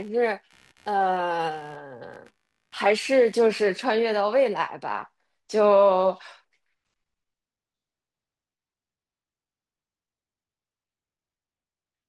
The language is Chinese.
是，呃，还是就是穿越到未来吧，就，